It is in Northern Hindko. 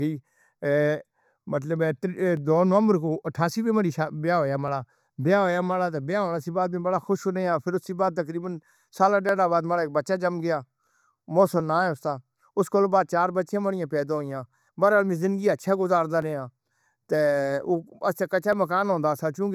گئی اے مطلب اے کے دو نومبر اٹھاسی وچ ماڑا بیاہ ہویا ماڑا، بیاہ ہویا ماڑا تے بیاہ ہونے سے بعد اسساں بڑے خوش رئے آں، استو بعد تقریباً سالا ڈیڈا بعد ماڑا بچہ جم گیا، محسن نام اے اسدا۔ اس کو لو بعد چار بچیاں ماڑی پیدہ ہویاں، برحال میں زندگی اچھا گزار دا رہے آں۔ تے! اسے کچا مکان ہوندا سا چونکے